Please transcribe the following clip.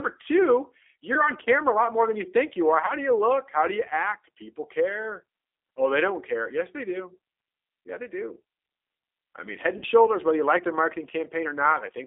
two, you're on camera a lot more than you think you are. How do you look? How do you act? People care. Oh, they don't care. Yes, they do. Yeah, they do. I mean, head and shoulders, whether you like their marketing campaign or not, I think